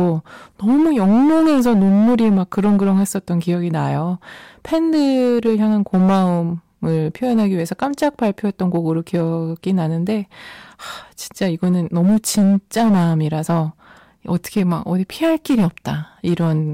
너무 영롱해서 눈물이 막 그렁그렁 했었던 기억이 나요. 팬들을 향한 고마움을 표현하기 위해서 깜짝 발표했던 곡으로 기억이 나는데 하, 진짜 이거는 너무 진짜 마음이라서 어떻게 막 어디 피할 길이 없다 이런